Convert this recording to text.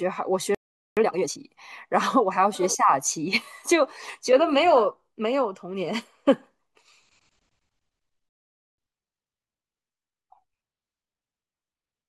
学还我学了两个乐器，然后我还要学下棋，就觉得没有没有童年。